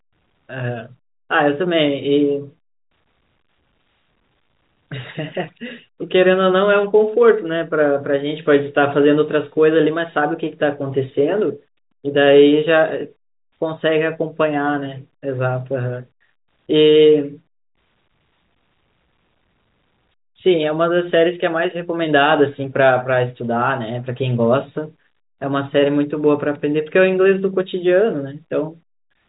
Aham. Ah, eu também. E, e querendo ou não, é um conforto, né, para para gente, pode estar fazendo outras coisas ali, mas sabe o que está acontecendo, e daí já consegue acompanhar, né? Exato. aham. E Sim, é uma das séries que é mais recomendada assim para para estudar, né? Para quem gosta, é uma série muito boa para aprender porque é o inglês do cotidiano, né? Então,